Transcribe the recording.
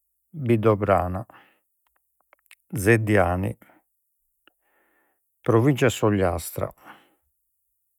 Biddobrana Zeddiani Provinzia de s'Ogiastra